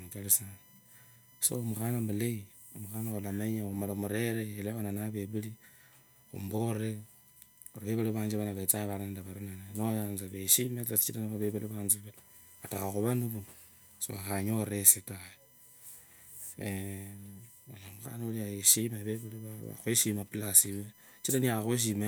mukhana mulayi ni mukhane welawane ne ovevuli, muvuree, ori, vevuli vanje vavenzanga vori nende vari, veshimee tsaa sichira nivuratsivula atakhakhuva nivo wakhanyurire esie taa eeeh mukhana akhweshime yiwe yeshime avevuli vovo kachira